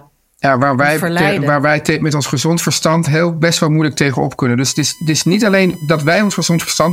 waar wij, waar wij met ons gezond verstand heel best wel moeilijk tegenop kunnen. Dus het is, het is niet alleen dat wij ons gezond verstand